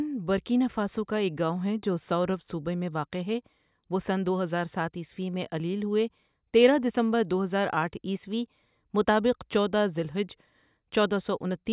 Burkina Faso کا ایک گاؤں ہے جو سؤرؤ صوبہ میں واقع ہے وہ سن دو ہزار سات عیسوی میں علیل ہوئے، تیرہ دسمبر دو ہزار آٹھ عیسوی مطابق چودہ ذو الحج چودہ سو انتیس